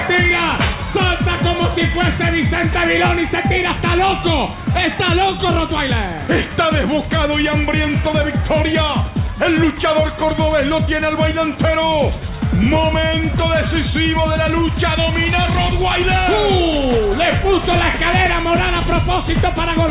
tira. Salta como si fuese Vicente Vilón y se tira. Está loco. Está loco Rottweiler. Está desbocado y hambriento de victoria. El luchador cordobés lo tiene al bailantero. Momento decisivo de la lucha, domina Rottweiler. Uh, le puso la escalera moral a propósito para